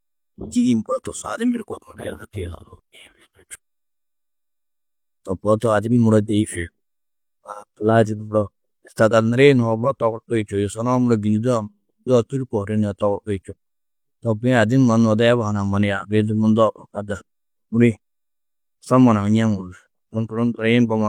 adimmi ni to koo tohoo adimmi muro, dêif, aã lazim muro istaadalniri nuwo, muro togurki čuo. Yusonu-ã muro gînidu-ã zaga dûli kogiri nuwo togurki čuo. To kuĩ adimmi mannu odu eba hunã mannu yaabi-ĩ du munduo bakaddu soma nuã neŋuũ, yunu guru duriĩ, mbo mannu